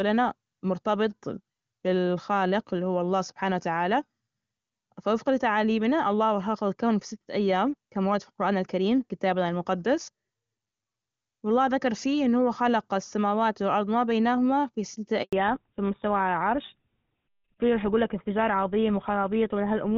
لنا مرتبط بالخالق اللي هو الله سبحانه وتعالى، فوفق لتعاليمنا الله خلج الكون فى ست أيام كما ورد في القرآن الكريم، كتابنا المقدس. والله ذكر في إنه هو خلق السماوات والأرض ما بينهما في ستة أيام، ثم استوى على عرش في ناس رح تجول لك إنفجار عظيم وخرابيط من هالأمور،